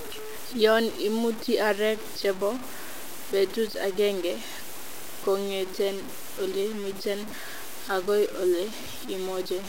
yon imuti areek chebo betut agenge kongeten ole miten agoi ole imoche